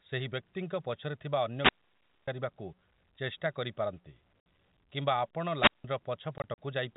ସେହି ବ୍ୟକ୍ତିଙ୍କ ପଛରେ ଥିବା ପଚାରିବାକୁ ଚେଷ୍ଟା କରିପାରନ୍ତି, କିମ୍ବା ଆପଣ ଲାଇନର ପଛ ପଟକୁ